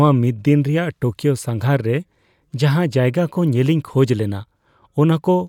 ᱱᱚᱶᱟ ᱢᱤᱫᱽᱫᱤᱱ ᱨᱮᱭᱟᱜ ᱴᱳᱠᱤᱭᱳ ᱥᱟᱸᱜᱷᱟᱨ ᱨᱮ ᱡᱟᱦᱟᱸ ᱡᱟᱭᱜᱟ ᱠᱚ ᱧᱮᱞᱤᱧ ᱠᱷᱚᱡ ᱞᱮᱱᱟ ᱚᱱᱟᱠᱚ